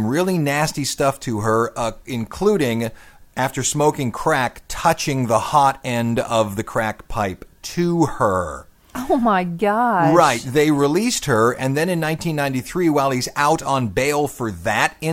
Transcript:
really nasty stuff to her, uh, including after smoking crack, touching the hot end of the crack pipe to her. Oh my God. Right. They released her, and then in 1993, while he's out on bail for that